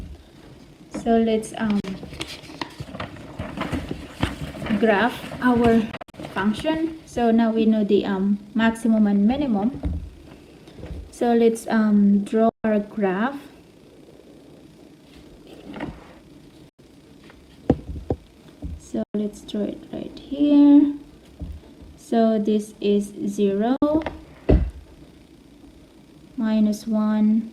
So let's um, graph our function so now we know the um, maximum and minimum so let's um, draw our graph so let's draw it right here so this is 0 minus 1